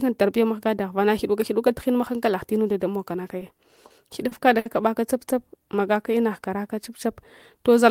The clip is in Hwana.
un tarbiya mahga daghfa naghiduka ghiduka tughingmah hankalagh tu munɗa ɗamogkana kaya ghidufka dakabaka tsap tsap magaka inagh karaka tsap tsap